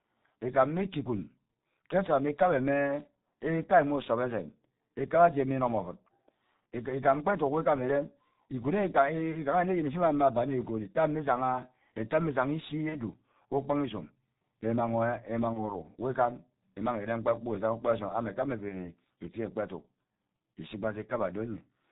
ígam-mme ke îgune ke nsort ame íka ame-mme ire ka mme usor mme esene kuba abbe aje înom ouade. igam gbe educk wor igam îrem. igune wor igaha. imagma educk egod-god itamin ijeha ishi edu ke ukpaha îzome ímagha uru wegam ímag urem gba kpor-kpork ashibe ame ufu kpe educk ushi gba kube aba adorye